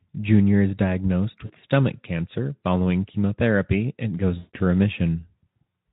Junior is diagnosed with stomach cancer; following chemotherapy, it goes into remission.